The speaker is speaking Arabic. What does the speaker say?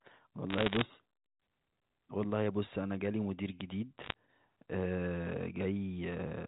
والله بص والله بص انا جالي مدير جديد آه، جاي آه،